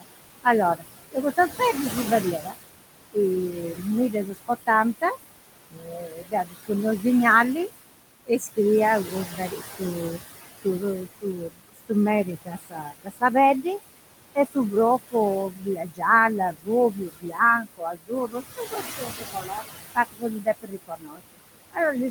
Allora, de custas peddis fadiat, mi ddas portant, deu ddis ponia u' segnali, e scriia de chi, su su meri de sa sa peddi e su frocu fiat giallu, arrubiu, biancu azzurru, qualsiasi colori, basta po ddus depi arreconnosci. Allora ddis